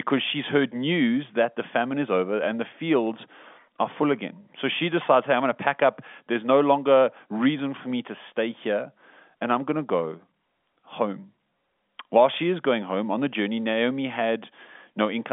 because she's heard news that the famine is over and the fields are full again. So she decides, hey, I'm going to pack up. There's no longer reason for me to stay here, and I'm going to go home. While she is going home on the journey, Naomi had no income